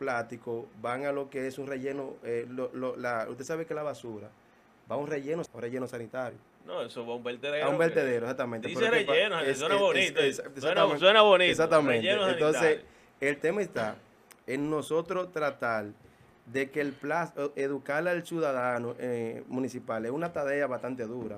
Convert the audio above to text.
plásticos van a lo que es un relleno, usted sabe que la basura va a un relleno un relleno sanitario. No, eso va a un vertedero. A un vertedero, exactamente. Dice suena bonito. suena, bonito. Exactamente. Entonces, el tema está en nosotros tratar de que el plazo, eh, educar al ciudadano eh, municipal es una tarea bastante dura.